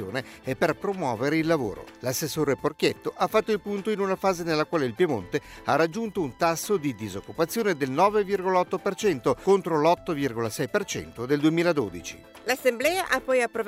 e per promuovere il lavoro. L'assessore Porchietto ha fatto il punto in una fase nella quale il Piemonte ha raggiunto un tasso di disoccupazione del 9,8% contro l'8,6% del 2012. L'Assemblea ha poi approvato